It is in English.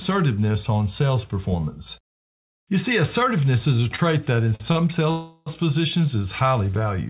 assertiveness on sales performance. You see, assertiveness is a trait that in some sales positions is highly valued,